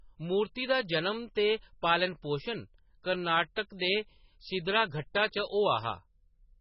मूर्ति दा जनम ते पालन-पोशन कर्नाटक दे शिदलाघट्टा च होआ हा।